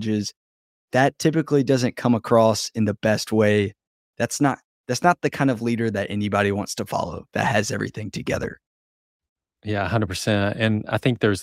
that typically doesn't come across in the best way. That's not that's not the kind of leader that anybody wants to follow that has everything together. Yeah, 100%. And I think there's